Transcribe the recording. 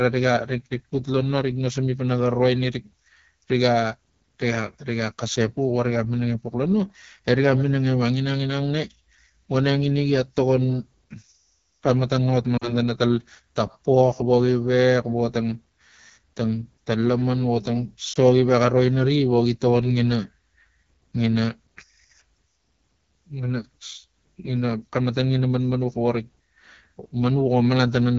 riga rik- rik put lo no rik nasami pana rik ga riga xas epux vo riga minang epux lo no e riga minang evang inang inang na vonengini gia togon xematan ot malan tara ta pox vogi vex vo tang tang tang laman vo tang so gi vexa ro ina ri vogi togon ngina ngina ngina ngina xemata ngina manmanux vorik manux o malan tana